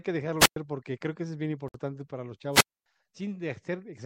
que dejarlos ser porque creo que eso es bien importante para los chavos, sin de- ser